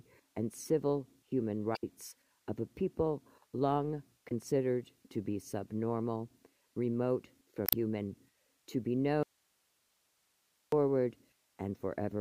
and civil human rights of a people long considered to be subnormal, remote from human, to be known forward and